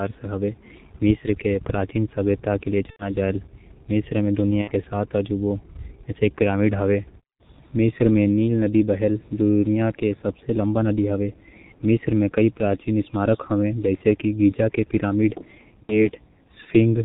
हावयं। मिस्र के हर क्षेत्र के अपन विशेष पाक परंपरा हावय। मिस्र के कुछ लोकप्रिय व्यंजन ये हावयं। चाउर भरवां सब्जी, हुम्मस, फलाफेल, शावरमा। कबाब, कोफ्ता, कोषारी, फेसिक।